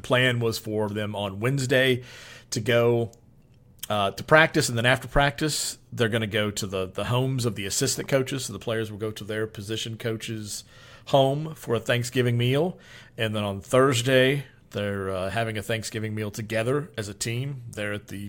plan was for them on Wednesday to go uh, to practice, and then after practice, they're going to go to the the homes of the assistant coaches. So the players will go to their position coaches' home for a Thanksgiving meal, and then on Thursday they're uh, having a Thanksgiving meal together as a team. They're at the